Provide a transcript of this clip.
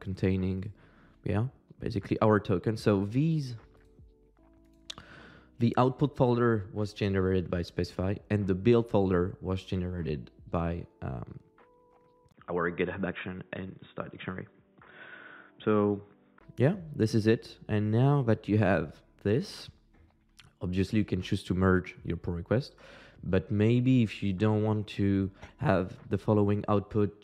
containing, yeah, basically our token. So these, the output folder was generated by Specify, and the build folder was generated by um, our GitHub Action and Style Dictionary. So yeah, this is it. And now that you have this, Obviously, you can choose to merge your pull request, but maybe if you don't want to have the following output